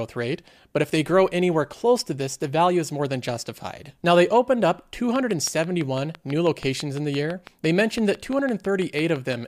rate, but if they grow anywhere close to this, the value is more than justified. Now, they opened up 271 new locations in the year. They mentioned that 238 of them